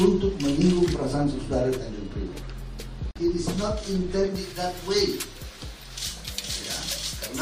untuk menyinggung perasaan saudara Tanjung Priok. It is not intended that way. Ya, karena